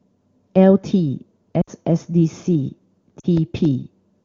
L T S S D C T P